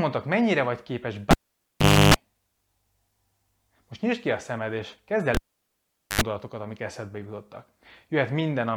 mondtak, mennyire vagy képes bármit Most nyisd ki a szemed, és kezd el gondolatokat, amik eszedbe jutottak. Jöhet minden,